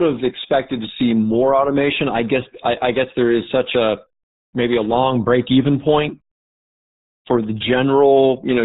have expected to see more automation i guess I, I guess there is such a maybe a long break even point for the general you know